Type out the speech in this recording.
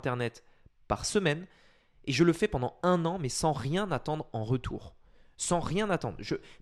Internet par semaine, et je le fais pendant un an, mais sans rien attendre en retour. Sans rien attendre. Je,